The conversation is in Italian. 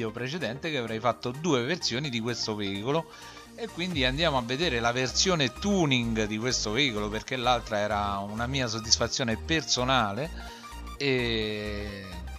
precedente che avrei fatto due versioni di questo veicolo e quindi andiamo a vedere la versione tuning di questo veicolo perché l'altra era una mia soddisfazione personale e